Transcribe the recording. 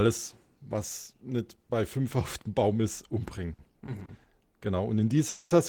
alles, was nicht bei fünf auf dem Baum ist, umbringen. Mhm. Genau, und in dieser